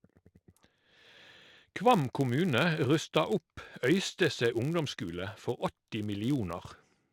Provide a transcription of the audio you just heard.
Kvam kommune rusta opp Øystese ungdomsskule for 80 millionar.